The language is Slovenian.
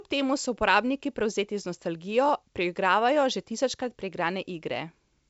temu so uporabniki prevzeti z nostalgijo, preigravajo že tisočkrat preigrane igre.